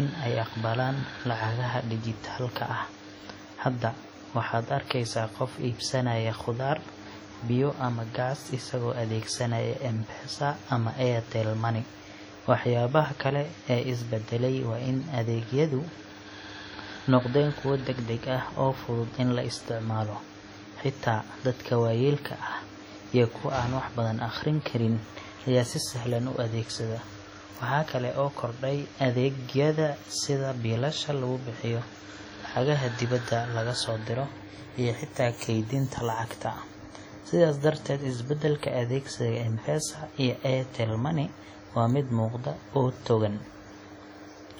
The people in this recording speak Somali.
in ay aqbalaan lacagaha digital ka ah. Hadda waxaad arkeysaa qof iibsanaya khudaar, biyo ama gaas isagoo adeegsanaya M-Pesa ama Airtel Money. Waxyaabaha kale ee is beddelay waa in adeegyadu noqdeen kuwo degdeg ah oo fudud in la isticmaalo, xitaa dadka waayeelka ah iyo kuwa aan wax badan akhrin karin ayaa si sahlan u adeegsada. Waxa kale oo kordhay adeegyada sida biilasha lagu bixiyo, lacagaha dibadda laga soo diro, iyo xitaa kaydinta lacagta. Sidaas darteed, isbeddelka adeegsiga M-Pesa iyo Airtel Money waa mid muuqda oo togan,